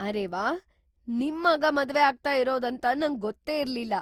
ಅರೇ ವಾಹ್! ನಿಮ್ ಮಗ ಮದ್ವೆ ಆಗ್ತಾ ಇರೋದ್ ಅಂತ ನಂಗ್ ಗೊತ್ತೇ ಇರ್ಲಿಲ್ಲ!